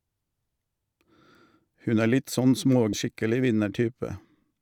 Hun er litt sånn smågæren en skikkelig vinnertype.